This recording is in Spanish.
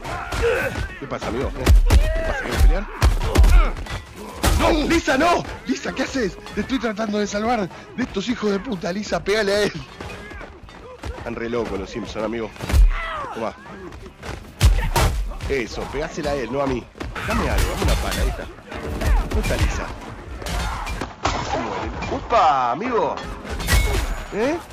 ¿Qué pasa, amigo? ¿Qué pasa? ¿Quieres pelear? ¡No! ¡Lisa, no! ¡Lisa, qué haces! Te estoy tratando de salvar de estos hijos de puta, Lisa, pegale a él. Están re loco los Simpson, amigo. Toma. Eso, pegásela a él, no a mí. Dame algo, dame una pala, ahí está. Puta, Lisa? ¡Upa, amigo! ¿Eh?